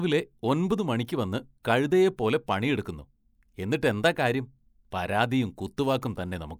ഒൻപത് മണിക്ക് വന്ന് കഴുതയെ പോലെ പണിയെടുക്കുന്നു, എന്നിട്ടെന്താ കാര്യം, പരാതിയും കുത്തുവാക്കും തന്നെ നമുക്ക്